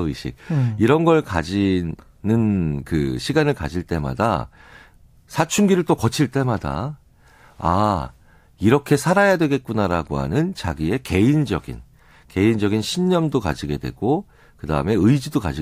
자아의식 음. 이런 걸 가진 있는 그 시간을 가질 때마다 사춘기를 또 거칠 때마다 아, 이렇게 살아야 되겠구나라고 하는 자기의 개인적인 개인적인 신념도 가지게 되고 그 다음에 의지도 가지게